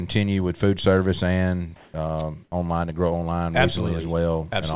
continue with food service and um, online to grow online Absolutely. as well Absolutely.